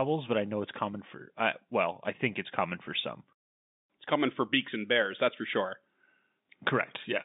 owls, but I know it's common for. I well, I think it's common for some. It's common for beaks and bears, that's for sure. Correct. Yeah.